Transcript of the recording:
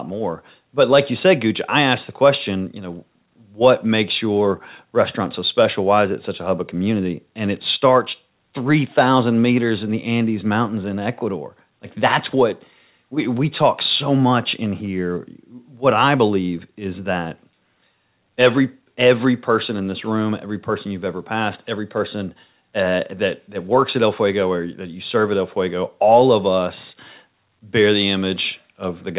more. But like you said, Gooch, I asked the question, you know, what makes your restaurant so special? Why is it such a hub of community? And it starts 3,000 meters in the Andes Mountains in Ecuador. Like that's what we, we talk so much in here. What I believe is that every every person in this room, every person you've ever passed, every person uh, that that works at El Fuego or that you serve at El Fuego, all of us bear the image of the